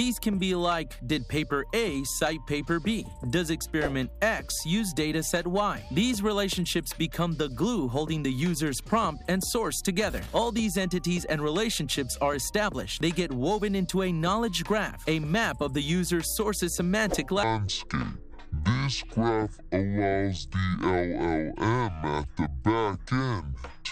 These can be like, did paper A cite paper B? Does experiment X use dataset Y? These relationships become the glue glue holding the user's prompt and source together. All these entities and relationships are established. They get woven into a knowledge graph, a map of the user's source's semantic landscape. This graph allows the LLM at the back end